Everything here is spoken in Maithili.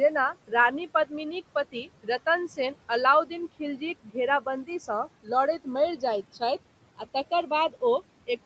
जेना, रानी पद्मिनीक पति रतन सेन अलाउद्दीन खालजीक घेराबन्दीसँ लड़ैत मरि जायत छथि, आ तकर बाद ओ एकटा